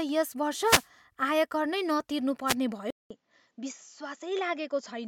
यस वर्ष आयकर नै नतिर्नुपर्ने भयो नि! विश्वासै लागेको छैन।